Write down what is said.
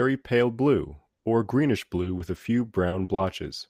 very pale blue, or greenish-blue with a few brown blotches.